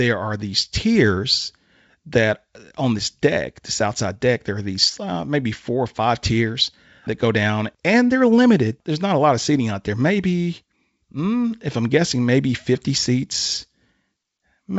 are these tiers that on this deck, this outside deck, there are these uh, maybe four or five tiers that go down, and they're limited. There's not a lot of seating out there. Maybe, mm, if I'm guessing, maybe 50 seats,